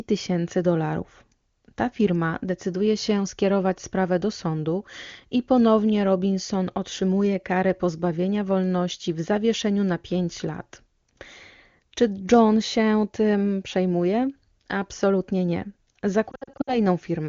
tysięcy dolarów. Ta firma decyduje się skierować sprawę do sądu i ponownie Robinson otrzymuje karę pozbawienia wolności w zawieszeniu na 5 lat. Czy John się tym przejmuje? Absolutnie nie. Zakłada kolejną firmę.